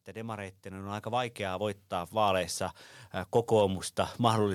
että demareitten on aika vaikeaa voittaa vaaleissa äh, kokoomusta, mahdollisesti